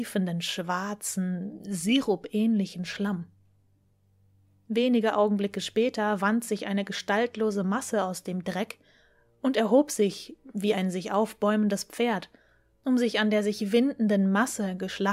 triefenden, schwarzen, sirupähnlichen Schlamm. Wenige Augenblicke später wand sich eine gestaltlose Masse aus dem Dreck und erhob sich wie ein sich aufbäumendes Pferd, um sich an der sich windenden Masse geschlachteter